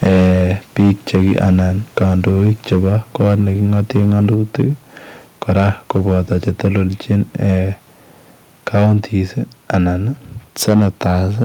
biik anan kandoik chebo koot nekingateen ngetutik kora ko kobataa che telelejiin counties anan ii [sanators]